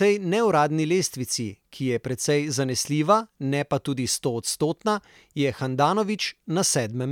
tej neuradni lestvici, ki je precej zanesljiva, ne pa tudi stoodstotna, je Handanović na sedmem